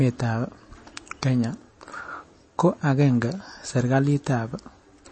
emetab Kenya ko agenge sirkalitab